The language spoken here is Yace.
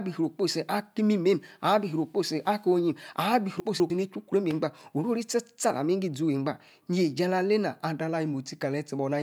riy. okposi. akim. imimen. abia riey okposi akonyim. abi riey. okposi. niku-kromi egba orofi sta-sta. alah. mi niggo. izu. egba yip-jie alah. lena ada. alah. yie mostie. kaletie. orr na